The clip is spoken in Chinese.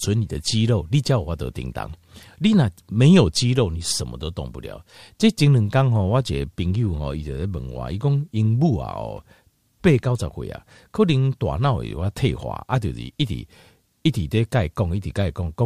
存你的肌肉，你叫我得叮当。你那没有肌肉，你什么都动不了。这前两天好，我个朋友哦，就在问我，伊讲鹦鹉啊哦，八九十岁啊，可能大脑有我退化，啊就是一直一直在改讲，一直改讲，